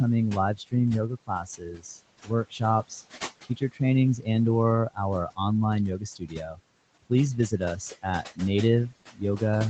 live stream yoga classes, workshops, teacher trainings, and or our online yoga studio, please visit us at